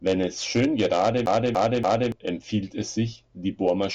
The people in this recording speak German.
Wenn es schön gerade empfiehlt es sich, die Bohrmaschine